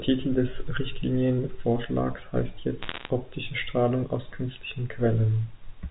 Titel des Richtlinienvorschlages heißt jetzt "Optische Strahlung aus künstlichen Quellen".